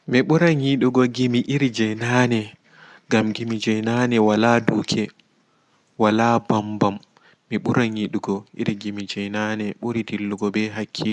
Mi ɓuran yiɗugo gimi iri jei naane ngam gimi jei nanne wala ɗuke wala ɓam ɓam mi ɓuran yiɗugo iri jei naane ɓuri ɗilligo ɓe hakkilo